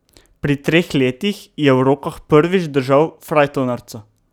Pri treh letih je v rokah prvič držal frajtonarico.